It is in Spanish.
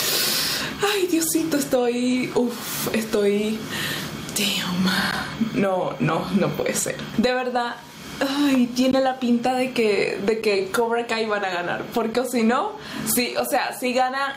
Ay, Diosito, estoy. Uff, estoy. Damn. No, no, no puede ser. De verdad, ay, tiene la pinta de que, de que Cobra Kai van a ganar. Porque si no, o sea, si gana